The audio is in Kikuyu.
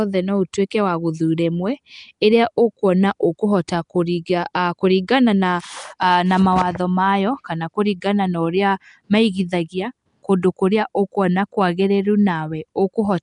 no ũtuĩke wa gũthura imwe ĩrĩa ũkuona ũkũhota kũringana na mawatho mayo, kana kũringana norĩa maigithagia kũndũ kũrĩa ũkũona kwagĩrĩru nawe ũkũhota